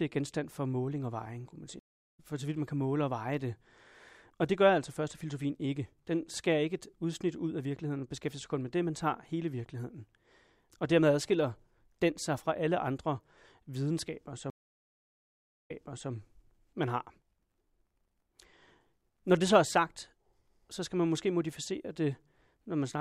det er genstand for måling og vejing, kunne man sige, for så vidt man kan måle og veje det. Og det gør altså første filosofien ikke. Den skærer ikke et udsnit ud af virkeligheden og beskæftiger sig kun med det, man tager hele virkeligheden. Og dermed adskiller den sig fra alle andre videnskaber, som man har. Når det så er sagt, så skal man måske modificere det, når man snakker